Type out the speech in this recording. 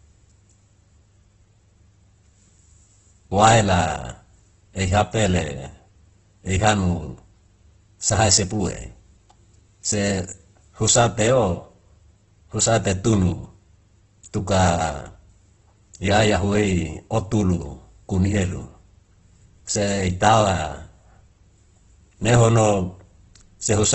wae la ei hapele ei hanu sahai sepue se hosate yo, hosate tunu tuka ya yahu wei otulu kunu elu. Se itala ne hono se